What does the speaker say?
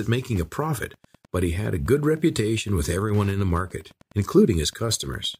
at making a profit, but he had a good reputation with everyone in the market including his customers.